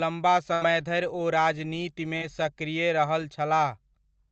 लम्बा समयधरि ओ राजनीतिमे सकृय रहल छलाह।